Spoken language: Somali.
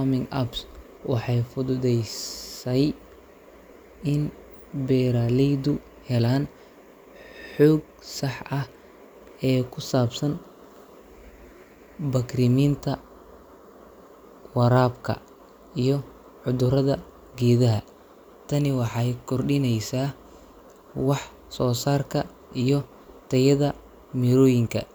farming apps waxay fududeyy say in beeraleydu helaan xoog sax ah oo ku saabsan bacriminta, waraabka, iyo cudurrada geedhaha. Tani waxay kordhineysaa wax-soosaarka iyo tayada mirooyinka.